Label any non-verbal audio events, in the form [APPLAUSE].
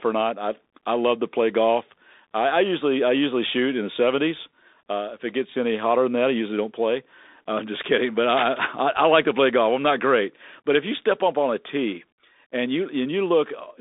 or not. I I love to play golf. I, I usually I usually shoot in the seventies. Uh, if it gets any hotter than that, I usually don't play. Uh, I'm just [LAUGHS] kidding, but I, I, I like to play golf. I'm not great, but if you step up on a tee and you and you look